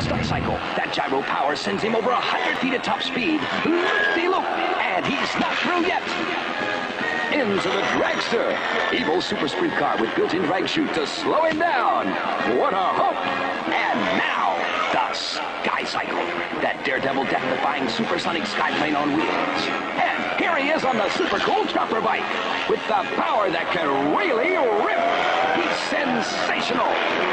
stunt cycle. That gyro power sends him over 100 feet at top speed. loop loop and he's not through yet into the dragster. Evel super sprint car with built-in drag chute to slow him down. What a hump. And now, the Sky Cycle. That daredevil death-defying supersonic plane on wheels. And here he is on the super cool chopper bike with the power that can really sensational.